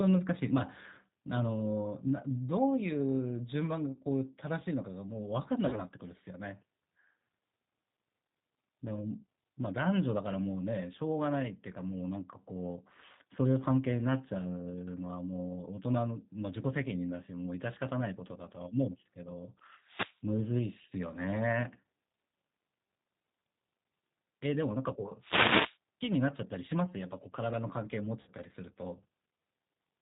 当難しい。まあ、あの、な、どういう順番がこう正しいのかがもう分かんななってくるっすよね。でも、まあ男女だからもうね、しょうがないっていうかもうなんかこう、そういう関係になっちゃうのはもう大人の、もう自己責任だし、もう致し方ないことだとは思うんですけど、むずいっすよね。え、でもなんかこう、好きになっちゃったりしますやっぱこう体の関係持っちたりすると。